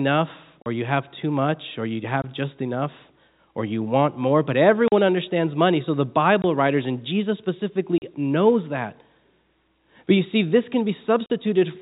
enough, or you have too much, or you have just enough, or you want more, but everyone understands money. So the Bible writers, and Jesus specifically, knows that. But you see, this can be substituted